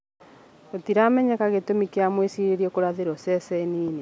Gũtiramenyeka gĩtũmi kia mũĩcirĩrio kũrathĩrwo ceceni-inĩ